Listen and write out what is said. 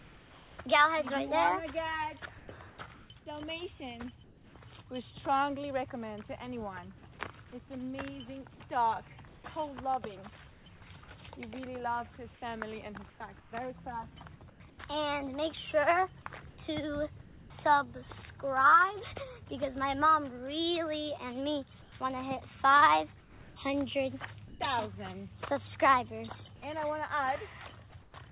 heads right there. get Dalmatian? We strongly recommend to anyone. It's amazing dog, so loving. He really loves his family and his pack very fast. And make sure to subscribe because my mom really and me want to hit 500 1,000 subscribers. And I want to add,